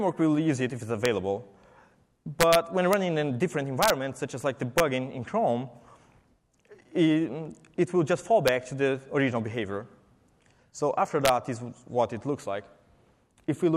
framework will use it if it's available. But when running in different environments, such as like debugging in Chrome, it, it will just fall back to the original behavior. So after that is what it looks like. If we look